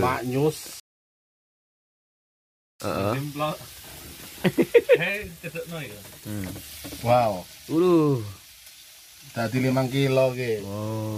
maknyus hmm. wow ulu tadi limang kilo ke